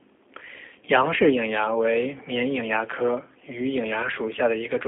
杨氏瘿蚜为绵瘿蚜科榆瘿蚜属下的一个